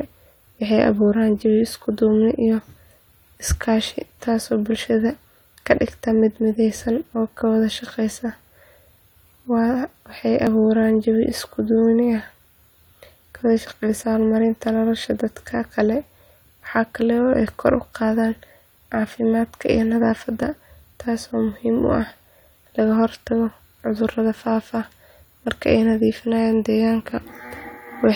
waxay abuuraan jawi isku duubni iyo iskaashi taasoo bulshada ka dhigta mid mideysan oo ka wada shaqaysa horumarinta nolosha dadka kale waxaa kale oo ay kor u qaadaan caafimaadka iyo nadaafadda taasoo muhiim u ah in laga hortago cudurada faafa marka la nadiifiyo deegaanka